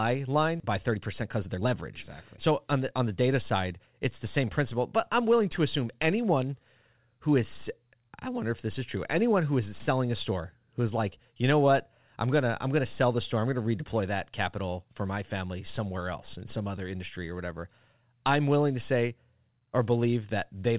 line by 30% because of their leverage. Exactly. So on the on the data side, it's the same principle, but I'm willing to assume anyone who is I wonder if this is true. Anyone who is selling a store who is like, "You know what? I'm gonna I'm gonna sell the store. I'm gonna redeploy that capital for my family somewhere else in some other industry or whatever. I'm willing to say or believe that they